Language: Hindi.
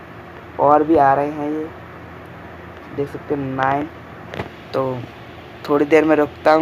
और भी आ रहे हैं ये देख सकते हैं नाइन तो थोड़ी देर में रुकता हूँ